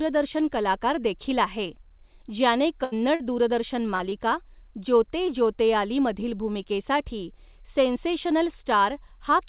दूरदर्शन कलाकार देखील आहे, ज्याने कन्नड दूरदर्शन मालिका 'जोते जोतेयाली' मधील भूमिकेसाठी 'सेन्सेशनल स्टार' हा